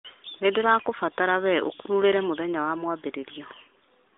nĩ ndĩrakũbatara wee ũkururĩre mũthenya wa mwambĩrĩrio